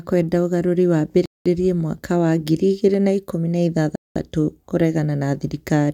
kwenda ũgaruri wambĩrĩrie mwaka wa ngiri igĩri na ikũmi na ithathatu kũregana na thirikari